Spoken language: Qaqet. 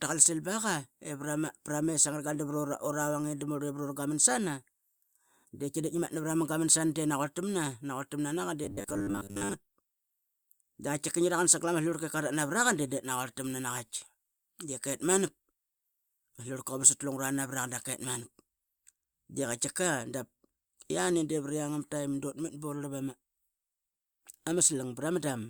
ngra qalsil ba qa pra mes angra garli da pru ravang I murl I pra ra gaman sana. Di tkidep ngia matna pra ma gaman sana di naquarl tamna naquarl tamna na qa di dip qlumagat nangat da tkiqa ngi roqan sogal ama Slurlqa ep qarat navraqa di dep naquarl tamna naqatki di dep qetmanap ma slurlqa qa vadsat lungra navra qa di qatkiqa. Dap iani di vra iang ama taim dutmit bu rarlap ama slang prama dam